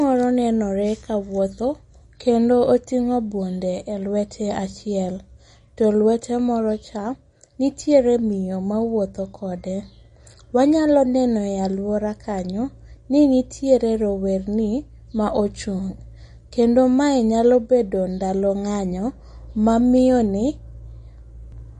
moro nenore kawuotho, kendo oting'o bunde e lwete achiel, to lwete morocha nitiere miyo mawuotho kode. Wanyalo neno e aluora kanyo, ni nitiere rowerni maochung' kendo mae nyalo bedo ndalo ng'anyo, mamiyoni